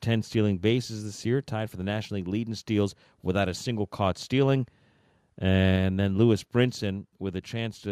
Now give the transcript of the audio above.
10 stealing bases this year, tied for the National League lead in steals without a single caught stealing. And then Lewis Brinson with a chance to